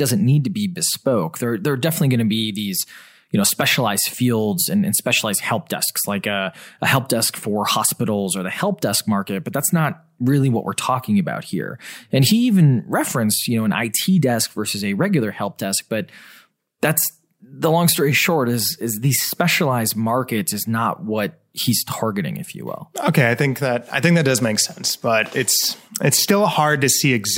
doesn't need to be bespoke. There, there are definitely going to be these you know specialized fields and, and specialized help desks like a, a, help desk for hospitals or the help desk market but that's not really what we're talking about here and he even referenced you know an it desk versus a regular help desk but that's the long story short is is these specialized markets is not what he's targeting, if you will. Okay, I think that I think that does make sense, but it's it's still hard to see